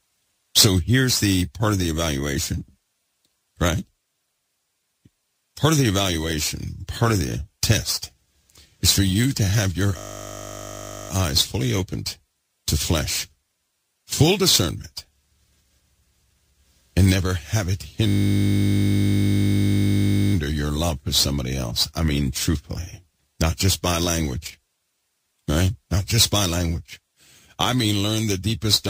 So here's the part of the evaluation, right? Part of the evaluation, part of the test is for you to have your eyes fully opened to flesh, full discernment, and never have it hinder your love for somebody else. I mean, truthfully, not just by language, right? Not just by language. I mean, learn the deepest,